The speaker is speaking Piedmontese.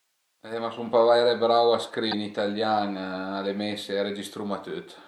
Sun pa vaire brau a scrivi ën italian, al e mei se registruma tüt